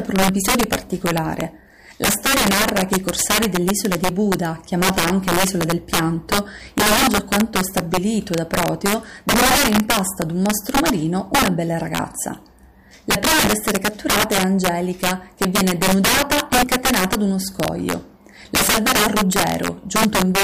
per un episodio particolare. La storia narra che i corsari dell'isola di Buda, chiamata anche l'isola del pianto, in omaggio a quanto stabilito da Proteo, devono dare in pasta ad un mostro marino una bella ragazza. La prima ad essere catturata è Angelica, che viene denudata e incatenata ad uno scoglio. La salverà Ruggero, giunto in volo